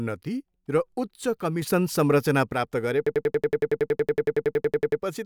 पदोन्नति र उच्च कमिसन संरचना प्राप्त गरेपछि